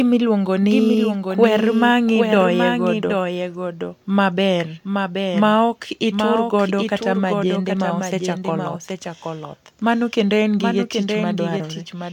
gima iluongo ni kwer ma ang' idoye godo maber maok itur godo kata majende ma osechako loth. Mano kendo gige tich